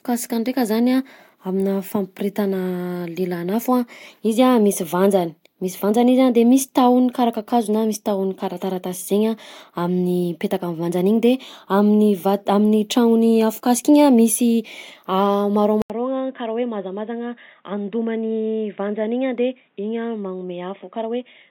afokasoka ndraika zany a aminà fampirehetana lelan'afo a: izy a misy vanjany, misy vanjany izy a de misy tahony karaha kakazo na misy tahony karaha taratasy zaigny a amin'ny mipetaka am'vanjany igny de amin'ny vat- amin'ny tragnon'i afokasoka igny a misy marron marron-gna karaha hoe mazamazagna andoman'ny vanjany igny a de igny a magnome afo karaha hoe